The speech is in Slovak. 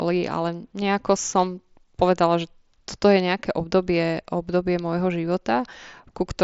školy, ale nejako som povedala, že toto je nejaké obdobie, obdobie môjho života, ku